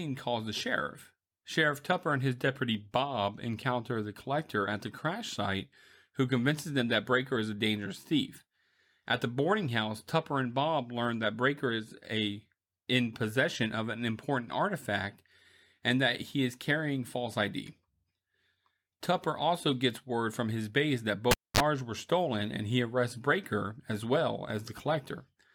calls the sheriff. Sheriff Tupper and his deputy Bob encounter the collector at the crash site who convinces them that Brayker is a dangerous thief. At the boarding house, Tupper and Bob learn that Brayker is a in possession of an important artifact and that he is carrying false ID. Tupper also gets word from his base that both cars were stolen and he arrests Brayker as well as the collector.